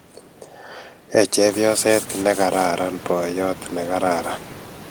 Yoe chepyoset negararan boyot negararan